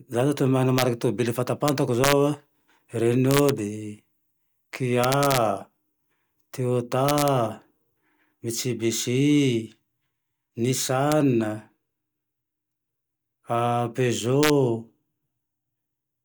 Zaho zao ty mahay mariky tomabily fantampatako zao, renauly, kia, teota, mitsibishi, nisan a, ah pegeot,